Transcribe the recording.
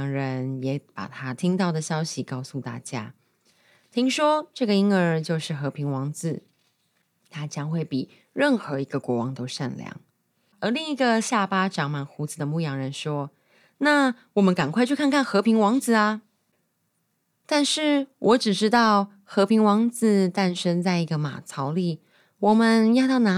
人也把他听到的消息告诉大家。听说这个婴儿就是和平王子，他将会比任何一个国王都善良。而另一个下巴长满胡子的牧羊人说：“那我们赶快去看看和平王子啊！但是我只知道和平王子诞生在一个马槽里。”我们要到哪